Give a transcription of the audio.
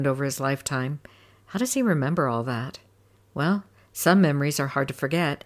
over his lifetime. How does he remember all that? Well, some memories are hard to forget,